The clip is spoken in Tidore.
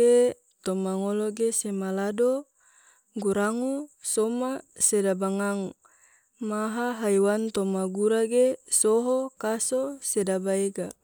ge, toma ngolo ge sema lado, gurango, soma, se daba ngang, maha haiwan toma gura ge soho, kaso se daba ega.